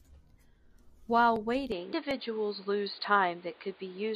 While waiting, individuals lose time that could be used